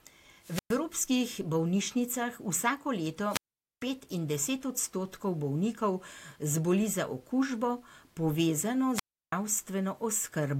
evropskih bolnišnicah vsako leto pet in deset odstotkov bolnikov zboli za okužbo, povezano zdravstveno oskrbo.